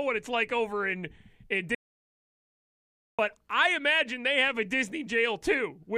what it's like over in, in but I imagine they have a Disney jail too